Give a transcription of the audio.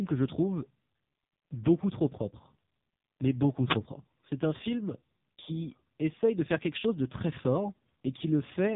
que je trouve beaucoup trop propre. Mais beaucoup trop propre. C'est un film qui essaye de faire quelque chose de très fort et qui le fait